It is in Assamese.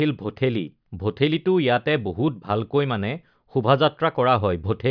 আহিল ভঠেলি ভঠেলিতো ইয়াতে বহুত ভালকৈ মানে শোভাযাত্ৰা কৰা হয় ভঠেলিত